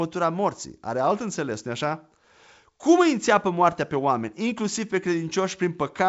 morții. Are alt înțeles, nu așa? Cum îi înțeapă moartea pe oameni, inclusiv pe credincioși prin păcat